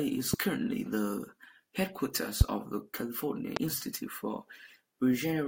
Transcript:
is currently the headquarters of the California Institute for